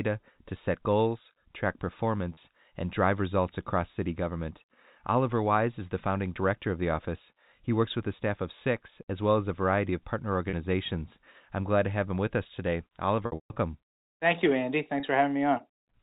to set goals, track performance, and drive results across city government. Oliver Wise is the founding director of the office. He works with a staff of six, as well as a variety of partner organizations. I'm glad to have him with us today. Oliver, welcome. Thank you, Andy. Thanks for having me on.